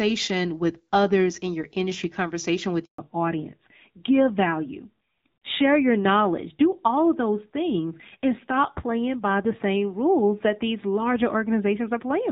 conversation with others in your industry, conversation with your audience. Give value, share your knowledge, do all of those things, and stop playing by the same rules that these larger organizations are playing